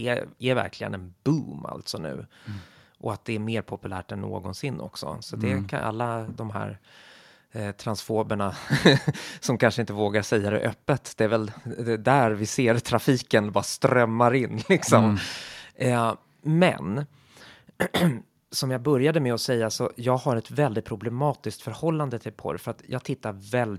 det är verkligen en boom alltså nu. Mm. Och att det är mer populärt än någonsin också. Så det mm. kan alla de här Eh, transfoberna som kanske inte vågar säga det öppet. Det är väl där vi ser trafiken bara strömmar in liksom. Mm. Eh, men som jag började med att säga så jag har ett väldigt problematiskt förhållande till porr för att jag tittar väldigt